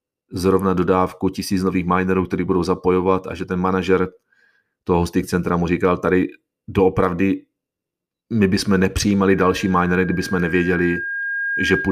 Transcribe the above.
zrovna dodávku tisíc nových minerů, který budou zapojovat a že ten manažer toho hostik centra mu říkal, tady doopravdy my bychom nepřijímali další minery, kdyby jsme nevěděli, že